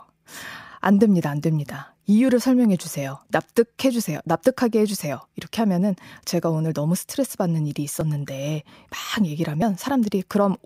안 됩니다. 안 됩니다. 이유를 설명해 주세요. 납득해 주세요. 납득하게 해 주세요. 이렇게 하면은 제가 오늘 너무 스트레스 받는 일이 있었는데 막 얘기를 하면 사람들이 그럼